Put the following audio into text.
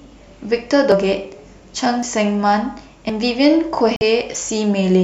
Victor Doggett Cheng Tsang Man and Vivien Quahe Seah Mei